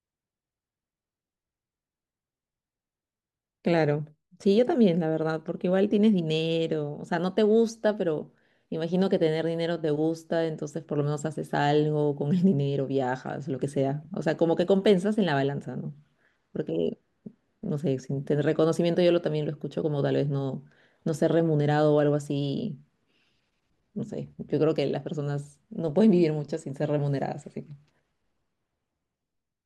Claro, sí, yo también, la verdad, porque igual tienes dinero, o sea, no te gusta, pero imagino que tener dinero te gusta, entonces por lo menos haces algo con el dinero, viajas, lo que sea, o sea, como que compensas en la balanza, ¿no? Porque, no sé, sin tener reconocimiento yo lo, también lo escucho como tal vez no, no ser remunerado o algo así, no sé, yo creo que las personas no pueden vivir mucho sin ser remuneradas, así que,